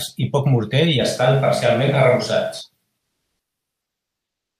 i poc morter i estan parcialment arrebossats.